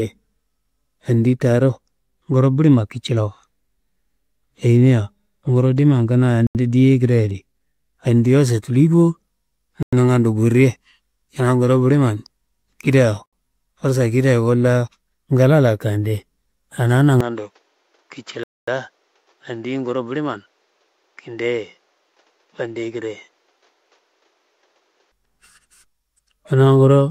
yendi daaro nguro bulimma kicilawo, ayimia nguro diman kanaa awode diyei kedea adi yendiwa setili bo nangando burre kanaa nguro buliman kida fursa kideya walla ngla la kande anaa nangando, kicila yendi nguro buliman kindeye fandeyi kedeye. Kanaa nguro